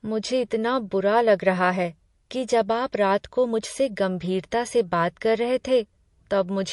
मुझे इतना बुरा लग रहा है कि जब आप रात को मुझसे गंभीरता से बात कर रहे थे, तब मुझे